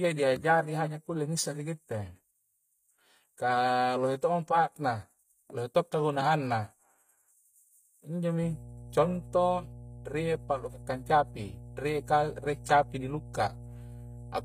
diajari haja kulle ngisse ri kitte, kah lohe to' manpaatna lohe to' kagunaanna injomi contoh rie pallukang capi' rie kal eie capi' di lukka. a